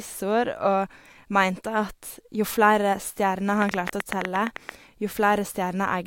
revisor og mente at jo flere stjerner han klarte å telle, jo flere stjerner